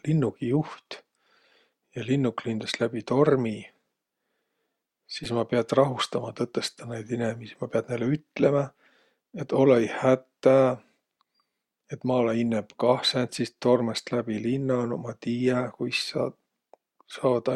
linnugijuht ja linnuk lindas läbi tormi, sis ma piät rahustama tõtõstõ naid inemiisi. Ma piät näile ütlemä, et olõ-õi hätä, et ma olõ innemb kah sääntsist tormõst läbi linnanuq, et ma tiiä, kus sa- seod